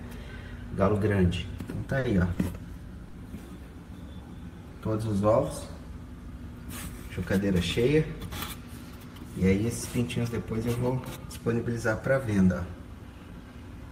Galo grande. Então tá aí, ó. Todos os ovos. Chocadeira cheia. E aí esses pintinhos depois eu vou disponibilizar para venda, ó.